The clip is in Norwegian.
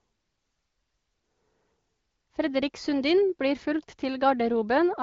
Fredrik Sundin blir fulgt til garderoben